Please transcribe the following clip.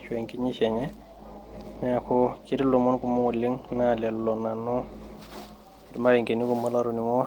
ashuu enkinyisho enye. Niaku ketii ilomon kumok oleng naa lelo nanu irmarenkeni kumok latoningo